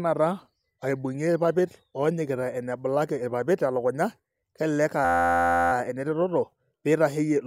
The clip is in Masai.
oaibung'ie irpapit oonyikita enebulaki irpapit telukunya kelelek aa eneretoto peitasheyie